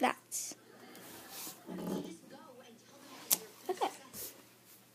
that. Okay.